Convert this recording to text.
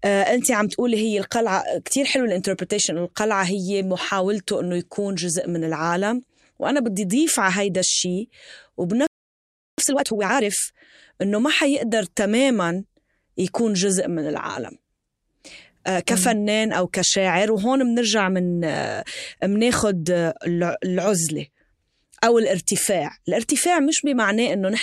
آه، أنت عم تقولي هي القلعة كتير حلو الانتربريتيشن القلعة هي محاولته أنه يكون جزء من العالم وأنا بدي ضيف على هيدا الشيء وبنفس الوقت هو عارف أنه ما حيقدر تماماً يكون جزء من العالم آه، كفنان او كشاعر وهون بنرجع من آه، بناخذ آه، العزله أو الارتفاع الارتفاع مش بمعناه أنه نحن